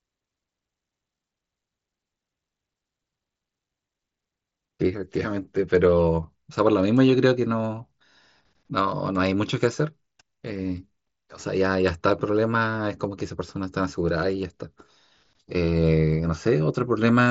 sí, efectivamente, pero, o sea, por lo mismo yo creo que no. No, no hay mucho que hacer. Eh, o sea, ya, ya está el problema, es como que esa persona está asegurada y ya está. Eh, no sé, otro problema,